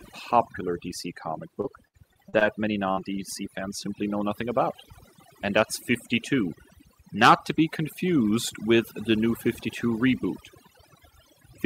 popular DC comic book that many non DC fans simply know nothing about. And that's 52. Not to be confused with the new 52 reboot.